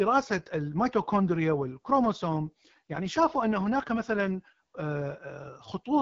دراسه الميتوكوندريا والكروموسوم يعني شافوا ان هناك مثلا آه، آه، خطوط